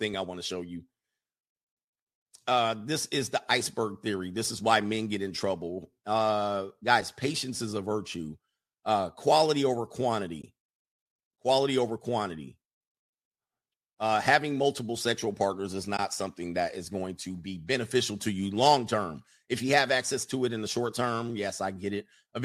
thing I want to show you. Uh, this is the iceberg theory. This is why men get in trouble. Uh, guys, patience is a virtue. Uh, quality over quantity. Quality over quantity. Uh, having multiple sexual partners is not something that is going to be beneficial to you long term. If you have access to it in the short term, yes, I get it.